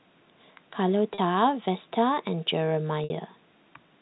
Carlotta Vesta and Jeremiah